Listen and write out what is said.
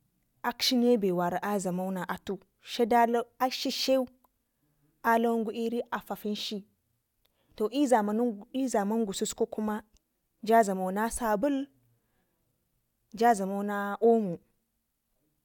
akshine bewara a dlamau na atu akshi dlau a lawangu in afufkinkshi to i'zaman i'zaman gusku ko kuma ja dlamo na sabul na ja dlamo omo